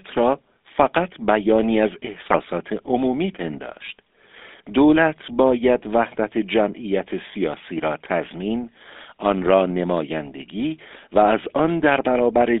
را فقط بیانی از احساسات عمومی پنداشت دولت باید وحدت جمعیت سیاسی را تضمین آن را نمایندگی و از آن در برابر